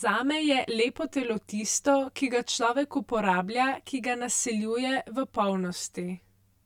Zame je lepo telo tisto, ki ga človek uporablja, ki ga naseljuje v polnosti.